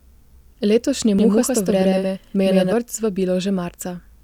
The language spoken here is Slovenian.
Letošnje muhasto vreme me je na vrt zvabilo že marca.